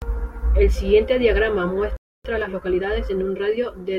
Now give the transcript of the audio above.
El siguiente diagrama muestra a las localidades en un radio de